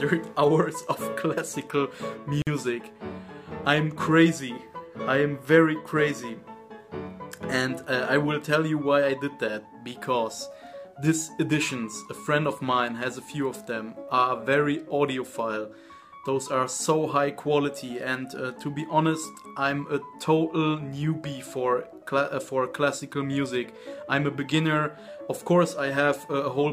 hours of classical music. I am crazy. I am very crazy. And uh, I will tell you why I did that, because these editions, a friend of mine has a few of them, are very audiophile. Those are so high quality and uh, to be honest, I'm a total newbie for cla uh, for classical music. I'm a beginner. Of course, I have a whole